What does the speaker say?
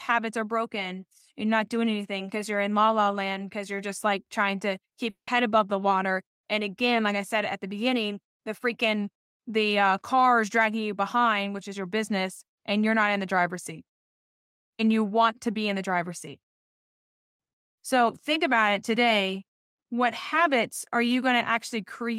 habits are broken. You're not doing anything because you're in la la land because you're just like trying to keep head above the water and again, like I said at the beginning, the freaking the uh, car is dragging you behind, which is your business, and you're not in the driver's seat. And you want to be in the driver's seat. So think about it today. What habits are you going to actually create